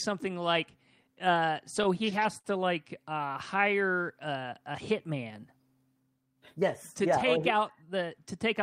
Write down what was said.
something like, uh, so he has to like uh, hire uh, a hitman. Yes. To yeah, take he, out the to take